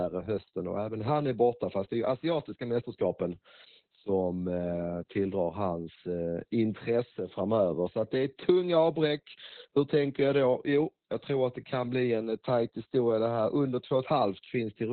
här hösten och även han är borta fast det är ju asiatiska mästerskapen som eh, tilldrar hans eh, intresse framöver. Så att det är tunga avbräck. Hur tänker jag då? Jo, jag tror att det kan bli en eh, tajt historia det här. Under 2,5 finns det